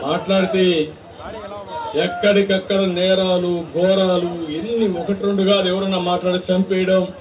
మాట్లాడితే ఎక్కడికక్కడ నేరాలు ఘోరాలు ఎన్ని ఒకటి రెండు కాదు ఎవరైనా మాట్లాడి చంపేయడం